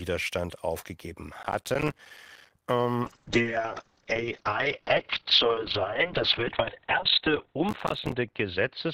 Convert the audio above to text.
Widerstand aufgegeben hatten. Ähm, der AI Act soll sein, das weltweit erste umfassende Gesetzespaket,